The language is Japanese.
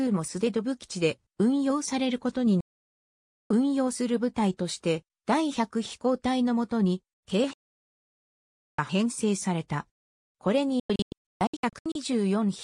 もスデドブ基地で運用されることに運用する部隊として、第100飛行隊のもとに、軽ヘが編成された。これにより、第124飛